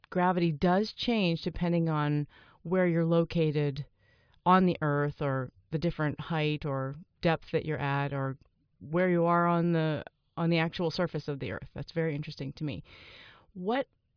gravity does change depending on where you're located on the earth or the different height or depth that you're at or where you are on the on the actual surface of the earth. That's very interesting to me. What